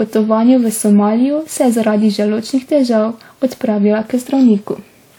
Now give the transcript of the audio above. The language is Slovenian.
potovanju v Somalijo se je zaradi želodčnih težav odpravila k zdravniku.